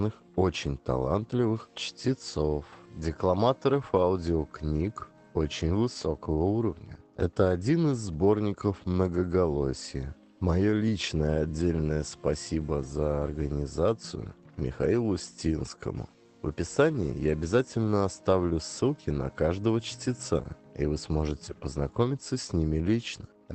очень талантливых чтецов, декламаторов аудиокниг очень высокого уровня. Это один из сборников многоголосия. Мое личное отдельное спасибо за организацию Михаилу Стинскому – в описании я обязательно оставлю ссылки на каждого чтеца, и вы сможете познакомиться с ними лично.